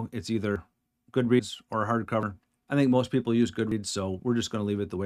It's either Goodreads or hardcover. I think most people use Goodreads, so we're just going to leave it the way